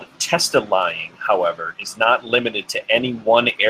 "testilying," however, is not limited to any one